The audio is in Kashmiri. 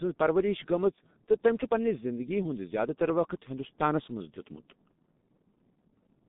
سٕنٛز پرورِش گٔمٕژ تہٕ تٔمۍ چھُ پنِٛنہِ زِنٛدٕگی ہُنٛد زِیٛادٕ تر وقت ہندوستانس منٛز دیتمت۔